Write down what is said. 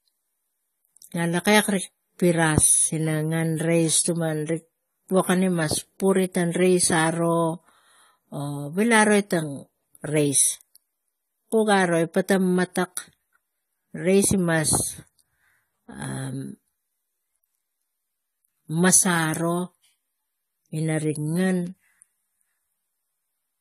ngalakek rik piras ina ngen reis, rik vukina mas puri tang reis raro o vilai aro at tong reis. Kuk aroi kula gi matak, reis imas mase aro ina rik ngen.